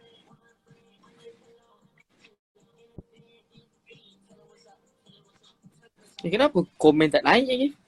Eh, kenapa komen tak naik je?